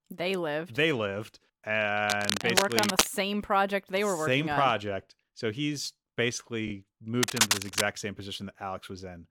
they lived. They lived and basically and work on the same project they were working same on. Same project. So he's basically moved into this exact same position that Alex was in.